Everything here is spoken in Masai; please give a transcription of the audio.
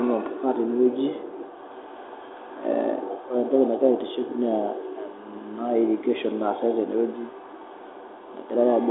mpuka tenewueji naa ore entoki nagira aitiship naa ena irrigation naasitai tenewueji egirai